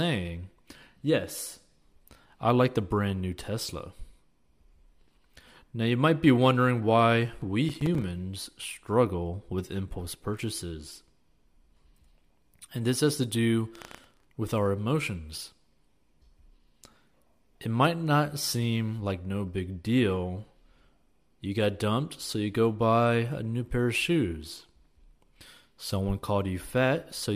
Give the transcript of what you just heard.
saying, Yes, I like the brand new Tesla. Now, you might be wondering why we humans struggle with impulse purchases. And this has to do with our emotions. It might not seem like no big deal. You got dumped, so you go buy a new pair of shoes. Someone called you fat, so